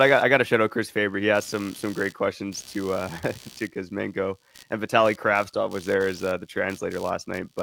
I got I got to shout out Chris Faber. He asked some some great questions to uh, to Kuzmenko and Vitaly Kravtsov was there as uh, the translator last night.